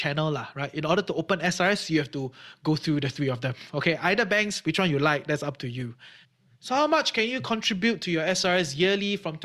channel, lah, right? In order to open SRS, you have to go through the three of them. Okay, either banks, which one you like, that's up to you. So, how much can you contribute to your SRS yearly from